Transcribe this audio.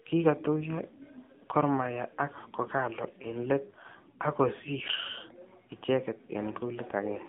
Kikatuyo Gormahia ak kogalo eng let akosir ichekeket eng kolit agenge.